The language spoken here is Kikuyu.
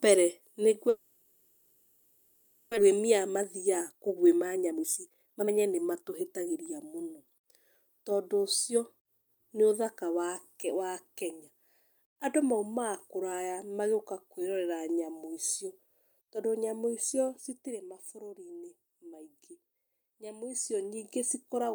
mbere nĩ ngwenda aguĩmi aya mathiaga kũguĩma nyamũ ici mamenye nĩ matũhĩtagĩria mũno, tondũ ũcio nĩ ũthaka wa Kenya, andũ maumaga kũraga magĩũka kwĩrorera nyamũ ici, tondũ nyamũ icio itirĩ mabũrũri maingĩ, nyamũ icio nyingĩ cikoragwo